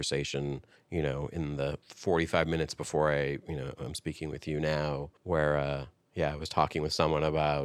conversation, you know, in the 45 minutes before I, you know, I'm speaking with you now, where, uh, yeah, I was talking with someone about,